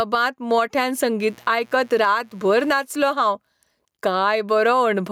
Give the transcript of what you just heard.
क्लबांत मोठ्यान संगीत आयकत रातभर नाचलों हांव . काय बरो अणभव